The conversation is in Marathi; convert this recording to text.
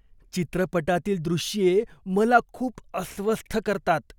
चित्रपटातील दृश्ये मला खूप अस्वस्थ करतात.